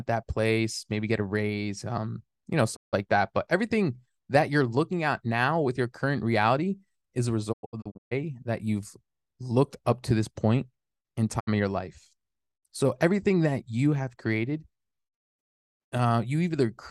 that place maybe get a raise um you know, stuff like that. But everything that you're looking at now with your current reality is a result of the way that you've looked up to this point in time of your life. So everything that you have created, uh, you either